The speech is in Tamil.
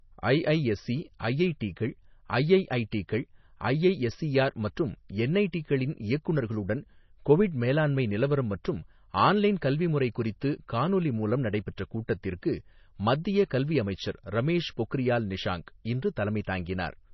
ஐஐஎஸ்சி, ஐஐடிகள், ஐஐஐடிகள், ஐஐஎஸ்ஈஆர் மற்றும் என்ஐடிகளின் இயக்குநர்களுடன் கொவிட் மேலாண்மை நிலவரம் மற்றும் ஆன்லைன் கல்வி முறை குறித்து காணொலி மூலம் நடைபெற்ற கூட்டத்திற்கு மத்திய கல்வி அமைச்சர் ரமேஷ் பொக்ரியால் நிஷாங்க் இன்று தலைமை தாங்கினார்.